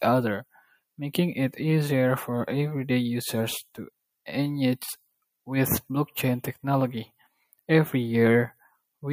other, making it easier for everyday users to engage with blockchain technology. Every year,